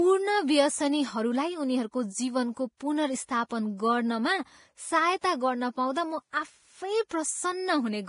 पूर्ण व्यसनीहरूलाई उनीहरूको जीवनको पुनर्व्यवस्थापन गर्नमा सहायता गर्न पाउँदा म आफै प्रसन्न हुने